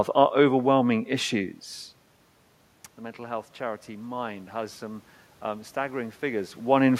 are overwhelming issues the mental health charity Mind has some um, staggering figures. One in